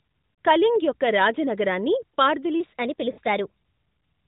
కళింగ్ యొక్క రాజ నగరాన్ని పార్థిలిస్ అని పిలుస్తారు.